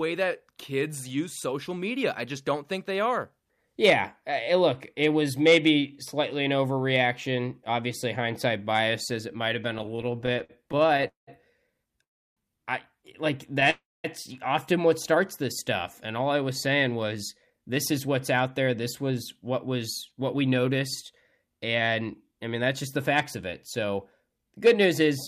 way that kids use social media. I just don't think they are. Yeah, uh, look, it was maybe slightly an overreaction. Obviously, hindsight bias says it might have been a little bit, but I like that's often what starts this stuff. And all I was saying was this is what's out there. This was what was what we noticed, and I mean, that's just the facts of it. So the good news is